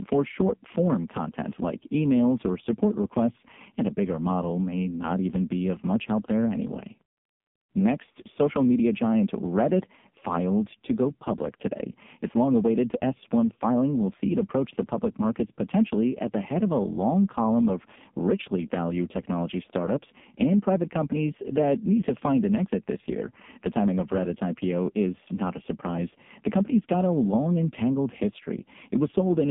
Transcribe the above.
for short form content like emails or support requests, and a bigger model may not even be of much help there anyway. Next, social media giant Reddit filed to go public today. Its long awaited S1 filing will see it approach the public markets potentially at the head of a long column of richly valued technology startups and private companies that need to find an exit this year. The timing of Reddit's IPO is not a surprise. The company's got a long and tangled history. It was sold in